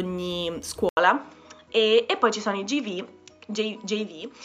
ogni scuola. E, e poi ci sono i GV, J, JV,